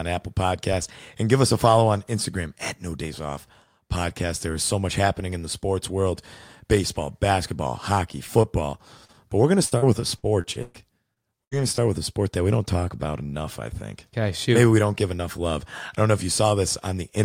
on Apple Podcasts and give us a follow on Instagram at No Days Off Podcast. There is so much happening in the sports world baseball, basketball, hockey, football. But we're going to start with a sport, Jake. We're going to start with a sport that we don't talk about enough, I think. Okay, shoot. Maybe we don't give enough love. I don't know if you saw this on the